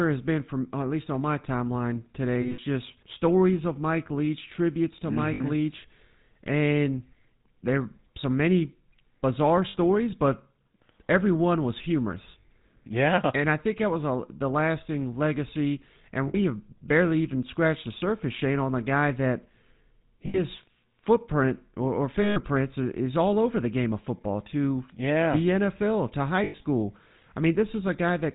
has been from at least on my timeline today is just stories of Mike Leach, tributes to mm-hmm. Mike Leach, and there so many bizarre stories, but everyone was humorous. Yeah. And I think that was a, the lasting legacy. And we have barely even scratched the surface, Shane, on the guy that his footprint or, or fingerprints is all over the game of football to yeah. the NFL, to high school. I mean, this is a guy that